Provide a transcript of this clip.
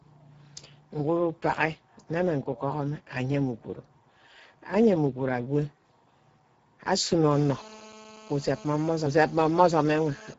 ugu fiahe nne when nge ayeme uguru, ayeme uguru agwe, asuno onor who sepme me usepme osume ewe